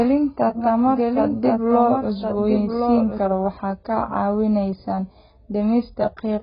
Maalgelinta tamarta dib loo cusbooneysiin karo waxay ka caawinaysaa dhimista qiiqa